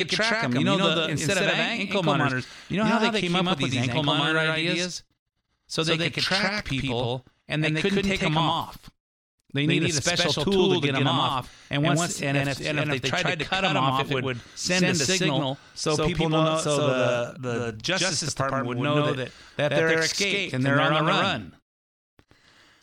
could track them. You know, the instead of an- ankle monitors, you know how they came up with these ankle monitor ideas, so they could track people and they couldn't take them off. They need a special tool to get them off. And once and if and if they tried to cut them off, it would send a signal so people know so the the Justice Department would know that that they're escaped and they're on the run.